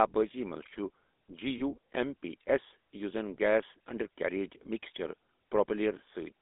بٲزی منٛز چھُ 'G U M P S '، یُس زن 'gas under carriage mixture propeller set